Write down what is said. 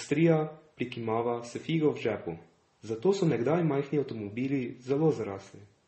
Industrija prikimava s figo v žepu, zato so nekdaj majhni avtomobili zelo zrasli.